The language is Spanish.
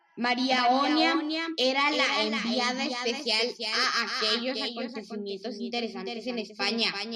María Oña era la enviada especial a aquellos acontecimientos interesantes en España.